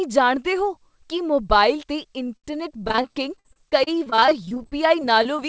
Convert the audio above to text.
ਜਾਣਦੇ ਹੋ ਕੀ ਮੋਬਾਈਲ 'ਤੇ ਇੰਟਰਨੈੱਟ ਬੈਂਕਿੰਗ ਕਈ ਵਾਰ ਯੂ. ਪੀ. ਆਈ. ਨਾਲੋਂ ਵੀ